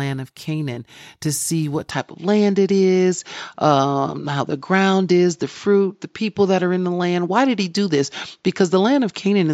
land of Canaan to see what type of land it is, um, how the ground is, the fruit, the people that are in the land. Why did he do this? Because the land of Canaan